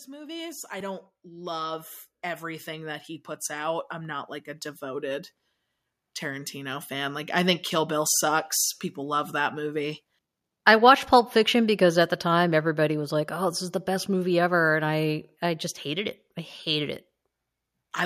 movies. I don't love everything that he puts out. I'm not like a devoted Tarantino fan. Like I think Kill Bill sucks. People love that movie. I watched Pulp Fiction because at the time everybody was like, "Oh, this is the best movie ever," and I I just hated it. I hated it. I